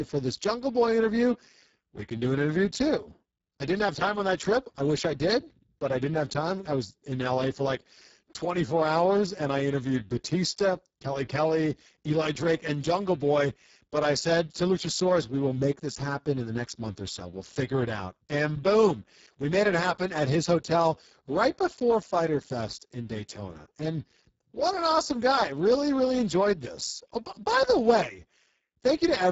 for this Jungle Boy interview, we can do an interview too. I didn't have time on that trip. I wish I did, but I didn't have time. I was in LA for like 24 hours and I interviewed Batista, Kelly Kelly, Eli Drake, and Jungle Boy. But I said to Luchasaurus, we will make this happen in the next month or so. We'll figure it out. And boom, we made it happen at his hotel right before Fyter Fest in Daytona. And what an awesome guy. Really, really enjoyed this. Oh, b- by the way, thank you to